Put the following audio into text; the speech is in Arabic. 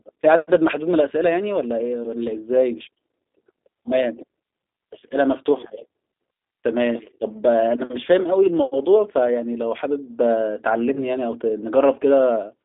في عدد محدود من الاسئلة يعني ولا ايه ولا ازاي مش تمام اسئلة مفتوحة يعني. تمام طب آه، انا مش فاهم قوي الموضوع فيعني لو حابب آه، تعلمني يعني او ت- نجرب كده